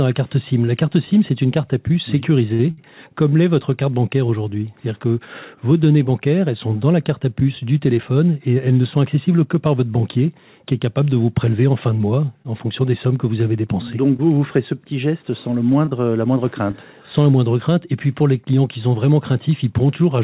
dans la carte SIM. La carte SIM, c'est une carte à puce sécurisée, comme l'est votre carte bancaire aujourd'hui. C'est-à-dire que vos données bancaires, elles sont dans la carte à puce du téléphone et elles ne sont accessibles que par votre banquier, qui est capable de vous prélever en fin de mois en fonction des sommes que vous avez dépensées. Donc vous, vous ferez ce petit geste sans la moindre crainte Sans la moindre crainte. Et puis pour les clients qui sont vraiment craintifs, ils pourront toujours